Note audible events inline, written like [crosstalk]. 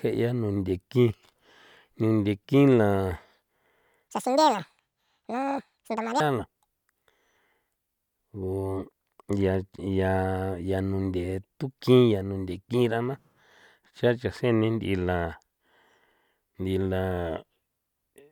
je' ya nunthe kin ni nde kin la xra sinthe la nu santa maría la gu [hesitation] ya ya ya nunthe tun kin ya nunthe kin rajna chan chan sen ni nth'i la nth'i la [hesitation]